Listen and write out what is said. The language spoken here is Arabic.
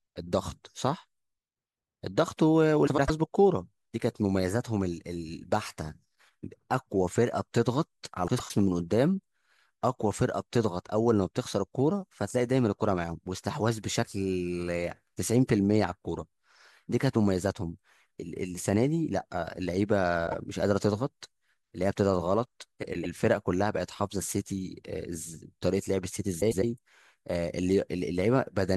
الضغط صح الضغط و- والاحتفاظ بالكوره دي كانت مميزاتهم ال- البحته اقوى فرقه بتضغط على الخصم من قدام اقوى فرقه بتضغط اول لما بتخسر الكوره فتلاقي دايما الكوره معاهم واستحواذ بشكل 90% على الكوره دي كانت مميزاتهم ال- السنه دي لا اللعيبه مش قادره تضغط اللعيبه بتضغط غلط ال- الفرق كلها بقت حافظه السيتي آه، إز- طريقه لعب السيتي ازاي آه، اللي- اللعيبه بدنيا